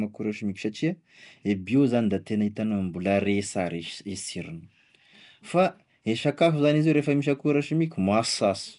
akora simika satria e bio zany da tena hitanao e mbola re sara i sirogny, fa e sakafo zany izy hoe rehefa misy akora simika masaso,